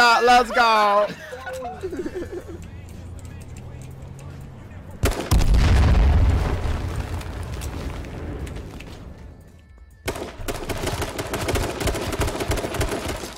Let's go.